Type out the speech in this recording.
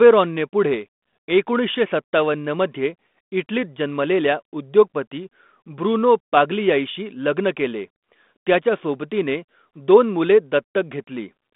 ओबेरॉनने पुढे एकोणीसशे सत्तावन्न मध्ये इटलीत जन्मलेल्या उद्योगपती ब्रुनो पाग्लियाईशी लग्न केले, त्याच्या सोबतीने दोन मुले दत्तक घेतली